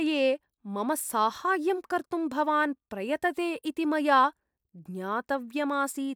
मम साहाय्यं कर्तुं भवान् प्रयतते इति मया ज्ञातव्यमासीत्।